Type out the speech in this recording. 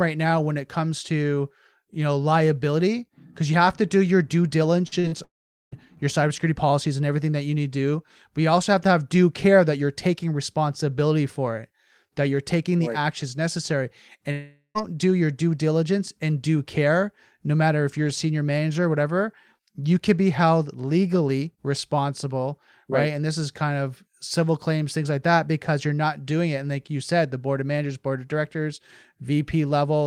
right now when it comes to you know, liability because you have to do your due diligence your cybersecurity policies and everything that you need to do. But you also have to have due care that you're taking responsibility for it, that you're taking the right. actions necessary. And don't do your due diligence and due care, no matter if you're a senior manager or whatever, you could be held legally responsible, right? right? And this is kind of civil claims, things like that, because you're not doing it. And like you said, the board of managers, board of directors, VP level,